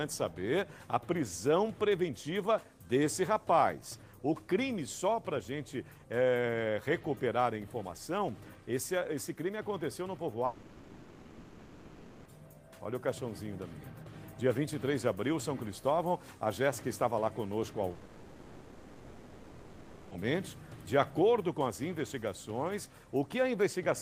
saber, a prisão preventiva desse rapaz. O crime, só para a gente é, recuperar a informação, esse, esse crime aconteceu no povoado Olha o caixãozinho da menina. Dia 23 de abril, São Cristóvão. A Jéssica estava lá conosco ao igualmente. De acordo com as investigações, o que a investigação